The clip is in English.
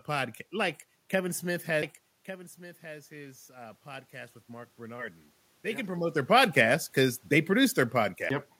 podcast, like Kevin Smith has his uh, podcast with Marc Bernardin. They yep. can promote their podcast because they produce their podcast. Yep.